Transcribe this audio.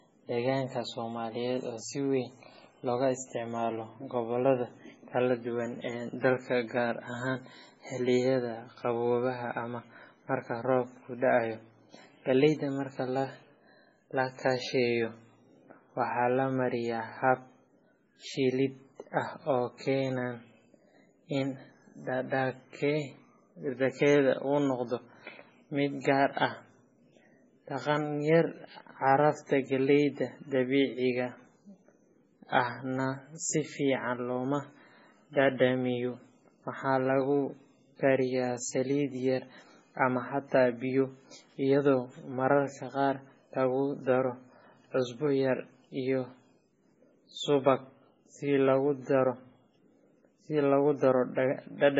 dhaqanka Soomaaliyeed oo si weyn looga isticmaalo gobollada kala duwan ee dalka, gaar ahaan xilliyada qaboobaha ama marka roobku da’o. Galleyda marka la kasheeyo, waxa la mariyaa hab shiilid ah oo keena in dhadhankeeda uu noqdo mid gaar ah qadhaadh yar, carafta galleyda dabiiciga ahna si fiican looga dhadhamiyo. Waxaa lagu karayaa saliid yar ama xataa biyo, iyadoo mararka qaar lagu daro cusbo yar iyo subag si loogu daro dhadhan